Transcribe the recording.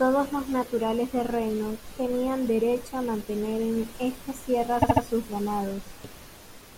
Todos los naturales del reino tenían derecho a mantener en esta sierra sus ganados.